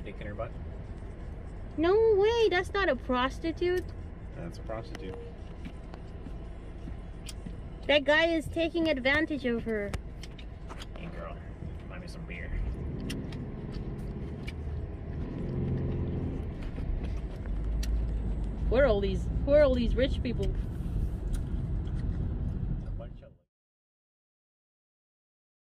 dick in her butt. No way, that's not a prostitute. That's a prostitute. That guy is taking advantage of her. Hey girl, buy me some beer. Where are all these where are all these rich people? A bunch of losers.